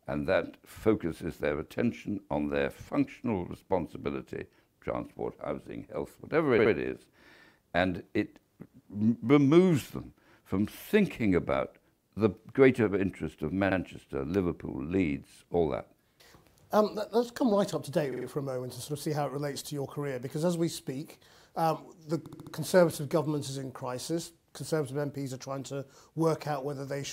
And that focuses their attention on their functional responsibility transport, housing, health, whatever it is and it removes them from thinking about the greater interest of Manchester, Liverpool, Leeds, all that. Um, let's come right up to date for a moment and sort of see how it relates to your career, because as we speak, um, the Conservative government is in crisis. Conservative MPs are trying to work out whether they